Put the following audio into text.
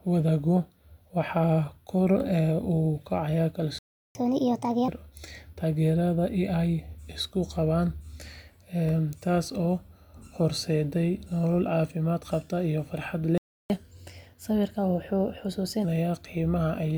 wadaago, waxaa kor u kaca kalsoonida iyo taageerada ay isku qabaan, taasoo horseedaysa nolol caafimaad qabta oo farxad leh. Sawirkan wuxuu xusuusinayaa qiimaha ay